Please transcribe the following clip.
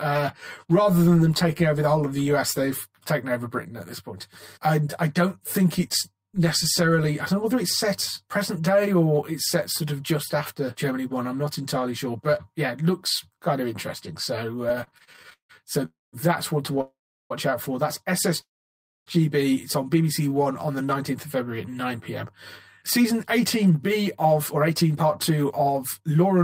uh, rather than them taking over the whole of the US, they've taken over Britain at this And I don't think it's necessarily, I don't know whether it's set present day or it's set sort of just after Germany won. I'm not entirely sure, but yeah, looks kind of interesting. So, uh, so that's one to watch out for. That's SSGB. It's on BBC One on the 19th of February at 9 p.m. Season 18B of, or 18 part two of Law and